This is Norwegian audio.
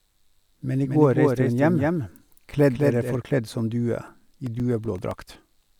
Men i går reiste hun hjem , kledd eller forkledd som due - i dueblå drakt.